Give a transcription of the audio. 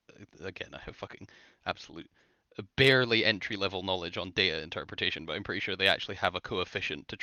again. I have fucking absolute barely entry level knowledge on data interpretation, but I'm pretty sure they actually have a coefficient to